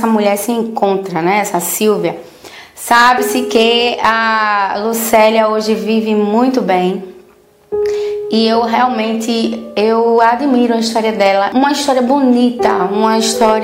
mulher se encontra, né? Essa Silvia. Sabe-se que a Lucélia hoje vive muito bem. E eu realmente eu admiro a história dela. Uma história bonita, uma história